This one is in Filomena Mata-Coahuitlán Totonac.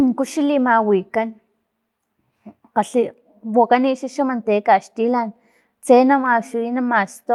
kixi limawikan kgalhi wakani xa manteca xtilan tse na maxtuniy na mastokg